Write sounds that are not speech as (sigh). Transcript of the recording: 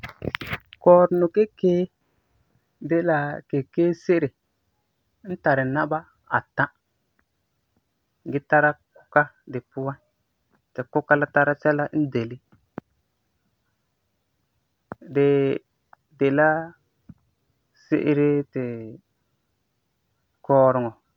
(noise) Kɔɔreŋɔ Keeke de la keeke se'ere n tari naba atã gee tara kuka di puan ti kuka la tara sɛla n deli. Di de la se'ere ti kɔɔreŋɔ